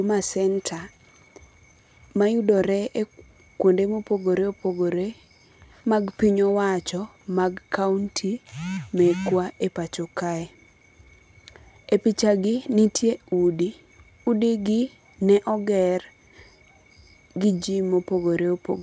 Center mayudore e kuonde mopogore opogore mag piny owacho mag Kaunti mekwa e pacho kae. E picha gi nitie udi. Udi gi ne oger gi ji mopogore